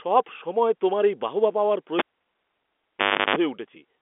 সবসময় তোমার এই বাহবা পাওয়ার হয়ে উঠেছি।